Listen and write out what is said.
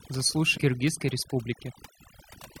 заслушает Кыргызской Республики.